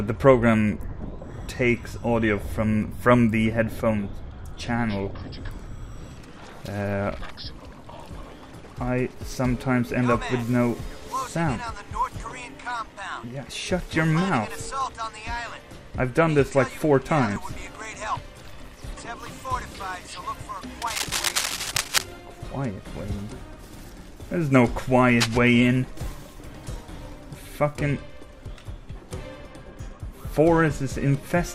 but the program takes audio from from the headphone channel. Uh, I sometimes end Come up with no sound. Yeah, shut We're your mouth. I've done this like four times. Quiet way in. There's no quiet way in. Fucking forest is infested